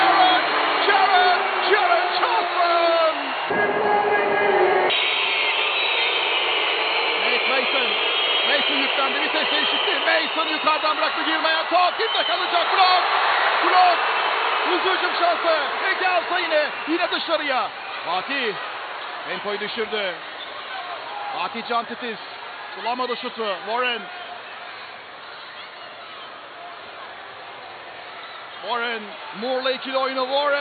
Cevap. yüklendi. Vites değişikliği. Mason yukarıdan bıraktı girmeye. Top dipte kalacak. Blok. Blok. Hızlı şansı. Ege Avsa yine. Yine dışarıya. Fatih. Tempoyu düşürdü. Fatih Can Titiz. Bulamadı şutu. Warren. Warren. Moore'la ikili oyunu. Warren.